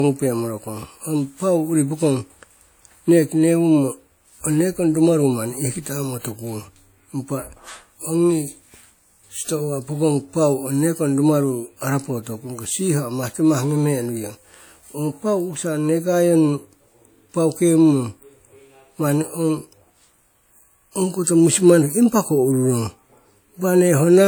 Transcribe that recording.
rorogupe morokong. Ong pau uri pokong neki newungmo ong nekong rumaru manni ihkita'amo tukung. Impa ongi stoa pokong pau, ong nekong rumaru arapo tokong, ongko siho amahtimah ngeme'e nuiyong. Ong pau u'ukisa neka yonnu paukem mong manni ong, ongkoto musimang impa ko ururong. Impa nne ong